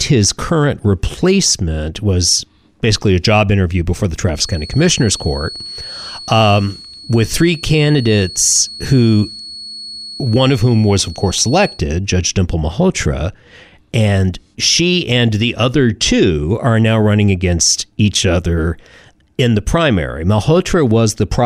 his current replacement was basically a job interview before the Travis County Commissioner's Court um, with three candidates who one of whom was of course selected, Judge Dimple Malhotra, and she and the other two are now running against each other in the primary. Malhotra was the